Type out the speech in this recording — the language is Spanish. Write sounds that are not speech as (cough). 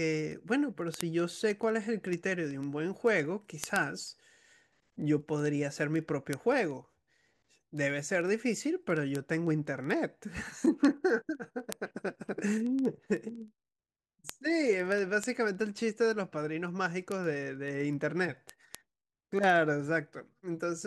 dije, bueno, pero si yo sé cuál es el criterio de un buen juego, quizás yo podría hacer mi propio juego. Debe ser difícil, pero yo tengo internet. (laughs) Sí, b- básicamente el chiste de los padrinos mágicos de, de internet. Claro, exacto. Entonces